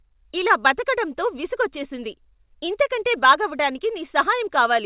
ఇలా బతకటంతో విసుగొచ్చేసింది ! ఇంతకంటే బాగవటానికి నీ సహాయం కావాలి!